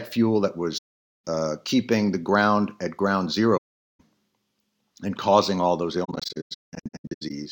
fuel that was uh, keeping the ground at ground zero and causing all those illnesses and, and disease.